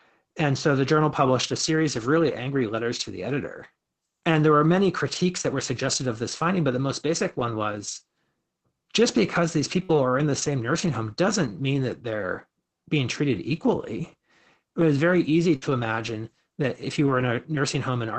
And so the journal published a series of really angry letters to the editor. And there were many critiques that were suggested of this finding, but the most basic one was just because these people are in the same nursing home doesn't mean that they're being treated equally. I mean, it's very easy to imagine that if you were in a nursing home in